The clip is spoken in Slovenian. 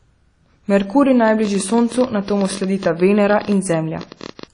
Merkur je najbližji Soncu, nato mu sledita Venera in Zemlja.